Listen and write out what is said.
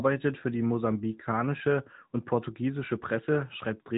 arbeitet für die mosambikanische und portugiesische Presse, schreibt